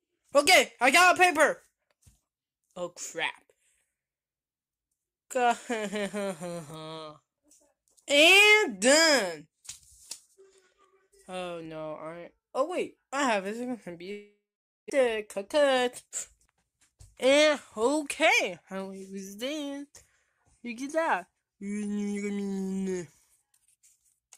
Okay, I got a paper! Oh crap. and done! Oh no, I. Oh wait, I have it. gonna be cut, cut. And eh, okay, how was this? Look at that.